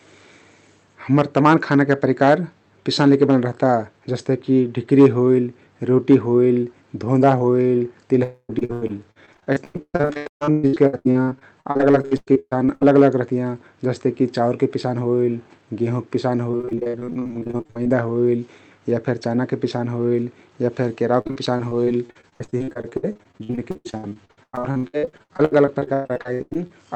हम्मर तामान खानाके परिकार पिसान लैके बनल रहता । जस्तेकि ढिकरी होइल, रोटी होइल, धोंधा होइल, तिल्हा रोटी होइल । अइस्तहिं पिसान फे तमान चिझके रहतियाँ । अलग अलग चिझके पिसान अलग अलग रहतियाँ जस्ते कि चाउरके पिसान होइल, गेहुँक पिसान होइल या गेहुँक मैदा होइल, या फेक चानाके पिसान होइल या फेक केराउके पिसान होइल अइस्तहिं करके जुन्हीके पिसान आउर हमके अलग अलग परिकार पकाइक तहिन